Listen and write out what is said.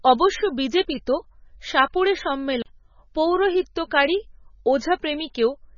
অবশ্য বিজেপি তো, সাপুড়েসম্মেলনে, পৌরোহিত্যকারী, ওঝাপ্রেমীকেও